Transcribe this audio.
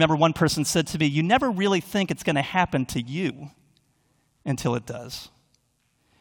remember one person said to me, You never really think it's going to happen to you until it does.